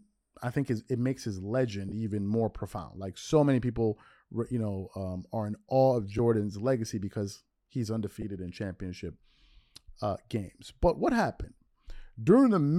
I think is it makes his legend even more profound. Like so many people, you know, um, are in awe of Jordan's legacy because he's undefeated in championship uh, games. But what happened? During the